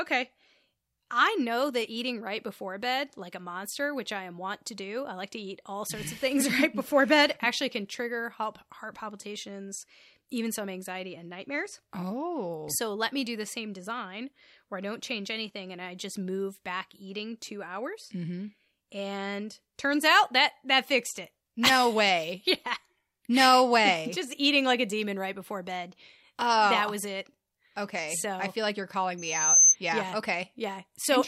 okay, I know that eating right before bed, like a monster, which I am wont to do, I like to eat all sorts of things right before bed, actually can trigger heart, heart palpitations, even some anxiety and nightmares. Oh. So let me do the same design where I don't change anything and I just move back eating two hours. Mm-hmm. And turns out that that fixed it. No way. yeah. No way. just eating like a demon right before bed. Oh. That was it. Okay. So I feel like you're calling me out. Yeah. yeah okay. Yeah. So